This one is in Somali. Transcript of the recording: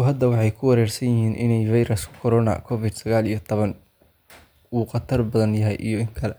hadda way ku wareersan yihiin in fayraska corona Covid-sagal iyo toban uu ka khatar badan yahay iyo in kale.